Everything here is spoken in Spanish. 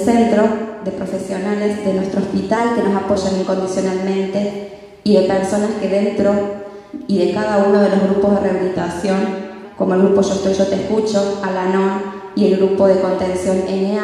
centro, de profesionales de nuestro hospital que nos apoyan incondicionalmente y de personas que dentro y de cada uno de los grupos de rehabilitación, como el grupo Yo Estoy, Yo Te Escucho, Alanón, y el grupo de contención NA,